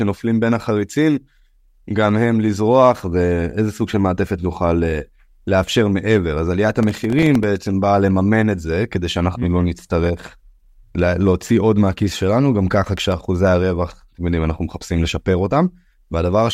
שנופלים בין החריצים, גם הם לזרוח, ואיזה סוג של מעטפת נוכל אה, לאפשר מעבר. אז עליית המחירים בעצם באה לממן את זה, כדי שאנחנו לא נצטרך להוציא עוד מהכיס שלנו, גם ככה כשאחוזי הרווח, אתם יודעים, אנחנו מחפשים לשפר אותם. והדבר